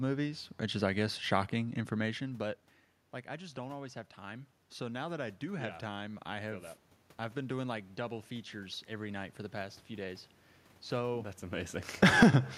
movies, which is I guess shocking information, but like I just don't always have time. So now that I do have yeah, time, I have I've been doing like double features every night for the past few days. So that's amazing.